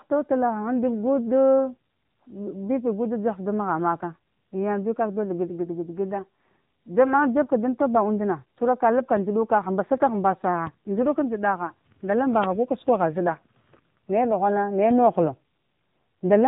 itewa ta? Ghaŋ guda bp gu da dzaha maghaŋ makagu da yang biw ka ka gəd-gəd-gəda, ama dzeb ka daŋ toba und na cuhura ka labka ndzuɗuka ghəmba sa ka ghəmbasa. Ndzudu ka ndzəɗa ha nda lamba ha zəɗa naye ɗughwana naye noghlo nda